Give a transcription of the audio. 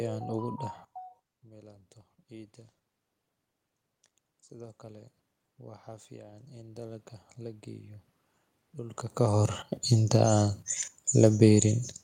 fiican ugu dhex milanto ciidda. Sidoo kale, waxaa fiican in digada la geliyo dhulka ka hor inta aan la beeri